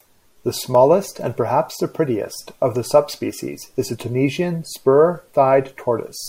The smallest, and perhaps the prettiest, of the subspecies is the Tunisian spur-thighed tortoise.